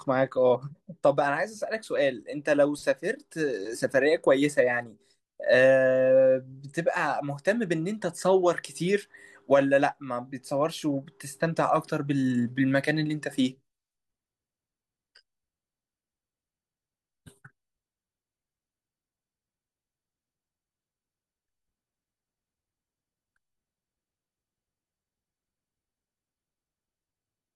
معاك اه طب انا عايز اسألك سؤال انت لو سافرت سفرية كويسة يعني آه، بتبقى مهتم بان انت تصور كتير ولا لا ما بتصورش وبتستمتع اكتر بال- بالمكان اللي انت فيه